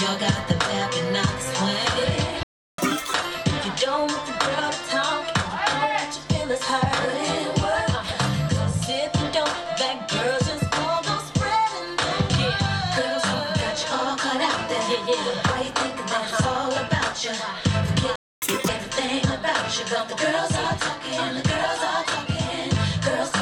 y'all got the back and not the swing. yeah, yeah. Why you think that it's all about you? Get you come everything about you. But the girls are talking, the girls are talking. Girls